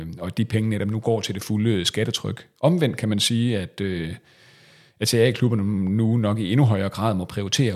og de penge netop nu går til det fulde skattetryk. Omvendt kan man sige, at, øh, at CA-klubberne nu nok i endnu højere grad må prioritere